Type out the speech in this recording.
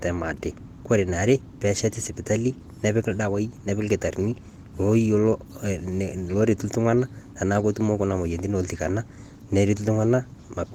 tematee. Koree nee aree pesheti sipitali neepiki ldawai neepiki ldkitarini oyolo aaret ltung'ana tanaa ootumo kunaa moyian olltikana peeret ltung'ana.